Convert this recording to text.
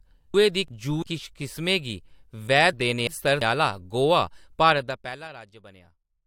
जुए दी किश किस्में गी वैध स्तर देने आह्‌‌‌ला गोवा भारत दा पैह्‌‌ला राज्य बनेआ।